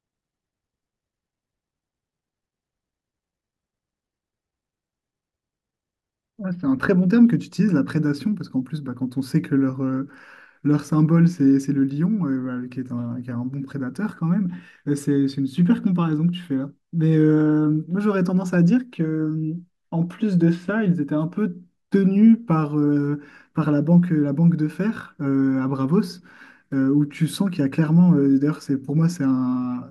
Ouais, c'est un très bon terme que tu utilises, la prédation, parce qu'en plus, bah, quand on sait que leur, Leur symbole, c'est c'est le lion, euh, voilà, qui est un, qui est un bon prédateur quand même. Euh, C'est c'est une super comparaison que tu fais là. Mais euh, moi, j'aurais tendance à dire que, euh, en plus de ça, ils étaient un peu tenus par, euh, par la banque, la banque de fer euh, à Bravos, euh, où tu sens qu'il y a clairement, euh, d'ailleurs, c'est pour moi, c'est un-